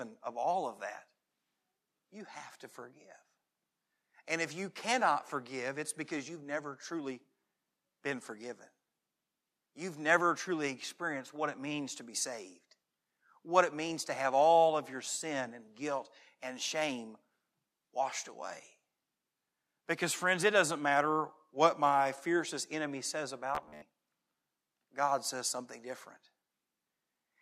of all of that, you have to forgive. And if you cannot forgive, it's because you've never truly been forgiven. You've never truly experienced what it means to be saved, what it means to have all of your sin and guilt and shame washed away. Because, friends, it doesn't matter what my fiercest enemy says about me, God says something different.